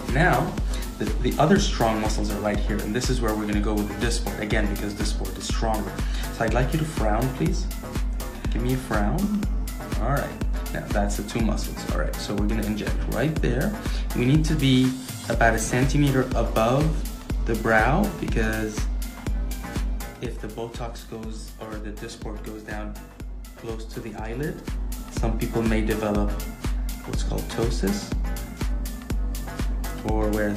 Now, the, the other strong muscles are right here, and this is where we're gonna go with the Dysport, again, because Dysport is stronger. So I'd like you to frown, please. Give me a frown. All right, now that's the two muscles. All right, so we're gonna inject right there. We need to be about a centimeter above the brow because if the Botox goes or the Dysport goes down close to the eyelid, some people may develop what's called ptosis, or where